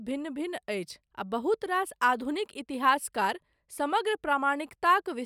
भिन्न भिन्न अछि, आ बहुत रास आधुनिक इतिहासकार समग्र प्रामाणिकताक